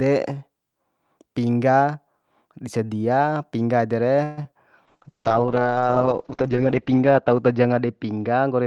ede pingga di sadia pingga ede re taura uta janga dei pingga tau uta janga dei pingga nggori